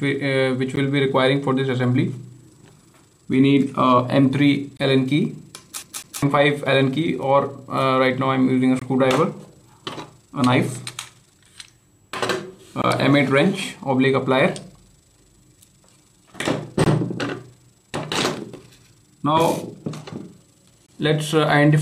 we uh, which will be requiring for this assembly. We need a M3 Allen key, M5 Allen key or uh, right now I'm using a screwdriver, a knife, a M8 wrench oblique applier. Now let's uh, identify